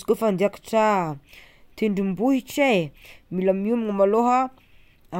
izy kôfa ande hiakatra tendrombohitra e mila miomagna malôha